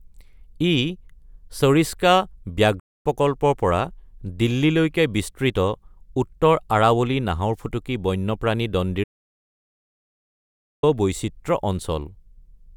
ই সৰিস্কা ব্যাঘ্ৰ প্ৰকল্পৰ পৰা দিল্লীলৈকে বিস্তৃত উত্তৰ আৰাৱলী নাহৰফুটুকী বন্যপ্ৰাণী দণ্ডিৰ বৈচিত্ৰ্য অঞ্চল।